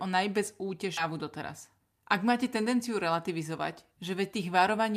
o najbezútešnejšiu správu doteraz. Ak máte tendenciu relativizovať, že veď tých varovaní